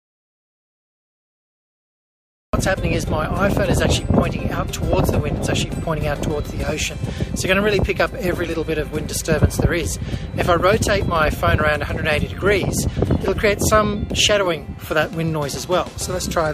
what's happening is my iPhone is actually pointing out towards the wind. It's actually pointing out towards the ocean. So you're going to really pick up every little bit of wind disturbance there is. If I rotate my phone around 180 degrees, it'll create some shadowing for that wind noise as well. So let's try